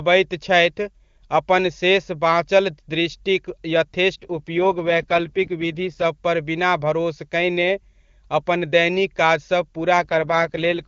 अबैत छथि, अपन शेष बाँचल दृष्टिक यथेष्ट उपयोग वैकल्पिक विधिसभ पर बिना भरोस कयने अपन दैनिक काजसभ पूरा करबाक लेल